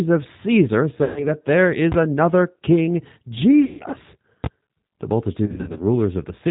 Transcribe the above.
of Caesar, saying that there is another king, Jesus. The multitudes and the rulers of the city